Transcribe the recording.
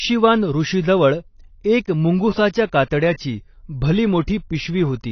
कक्षीवान ऋषीजवळ एक मुंगसाच्या कातड्याची भली मोठी पिशवी होती.